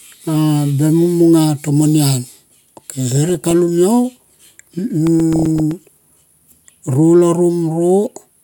per be mi manga tomo nian.